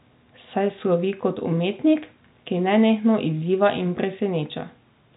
Saj slovi kot umetnik, ki nenehno izziva in preseneča.